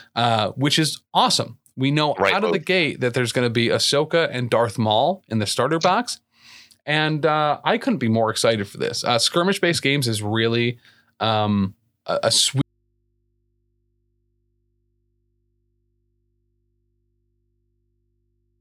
uh, which is awesome. We know right. out of the gate that there's going to be Ahsoka and Darth Maul in the starter box. And uh, I couldn't be more excited for this. Uh, Skirmish based games is really um, a sweet